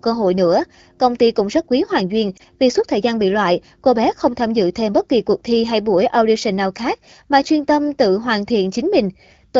cơ hội nữa. Công ty cũng rất quý Hoàng Duyên vì suốt thời gian bị loại, cô bé không tham dự thêm bất kỳ cuộc thi hay buổi audition nào khác mà chuyên tâm tự hoàn thiện chính mình. Tôi